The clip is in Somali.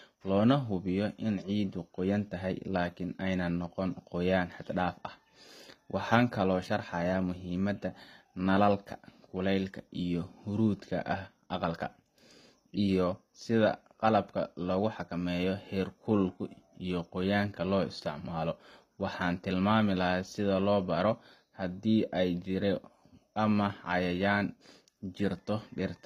loona hubiyo in ciiddu qoyan tahay laakiin aanay noqon qoyaan xad dhaaf ah. Waxaan kaloo sharxayaa muhiimadda nalalka, kulaylka iyo huruurdka ah ee aqalka, iyo sida qalabka lagu xakameeyo heerkulka iyo qoyaanka loo isticmaalo. Waxaan u tilmaamayaa sida loo baaro haddii ay jirro ama cayayaan jirto dhirta,